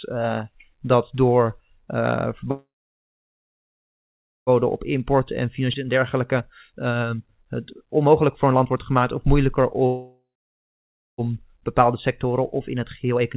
eh, dat door verboden op import en financiële en dergelijke ehm, het onmogelijk voor een land wordt gemaakt of moeilijker om bepaalde sectoren of in het geheel